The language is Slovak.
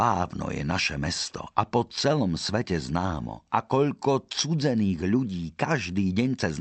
slávno je naše mesto a po celom svete známo. A koľko cudzených ľudí každý deň cez